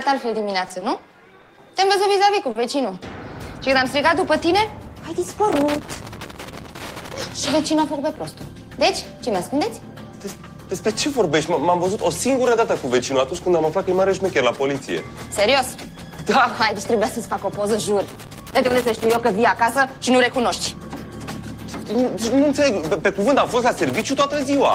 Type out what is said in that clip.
altfel dimineață, nu? Te-am văzut vis vis cu vecinul. Și când am strigat după tine, ai dispărut. Da, și vecinul a făcut pe prostul. Deci, ce mi-ascundeți? Des despre ce vorbești? M-am văzut o singură dată cu vecinul atunci când am aflat că e mare șmecher la poliție. Serios? Da? Hai, deci trebuie să-ți fac o poză, jur. Dar de unde să știu eu că vii acasă și nu recunoști? Nu, nu înțeleg, pe, pe cuvânt am fost la serviciu toată ziua.